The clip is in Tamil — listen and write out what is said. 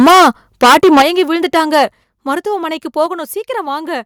அம்மா பாட்டி மயங்கி விழுந்துட்டாங்க மருத்துவமனைக்கு போகணும் சீக்கிரம் வாங்க